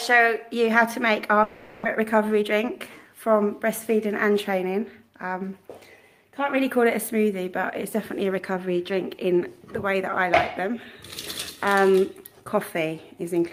show you how to make our recovery drink from breastfeeding and training. Um, can't really call it a smoothie, but it's definitely a recovery drink in the way that I like them. Um, coffee is